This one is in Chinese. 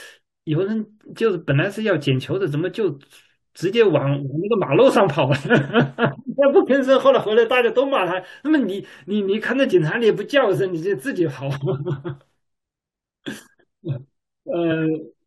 有人就是本来是要捡球的，怎么就直接往往那个马路上跑了？他不吭声，后来回来大家都骂他。那么你你你看到警察你也不叫一声，你就自己跑。呃，